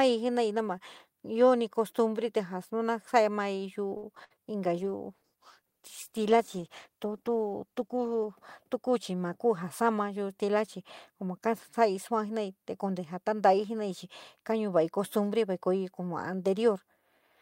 mal ma io ni costumbre te nu ja sa mai yúu inka yu´u stila chu ni tu kuu tu kuu chi ma ku ja sa´a yutila chi sai sua jenai te konte ja tantoi jenai chi kaña va, costumbre vai kooyoi como anterior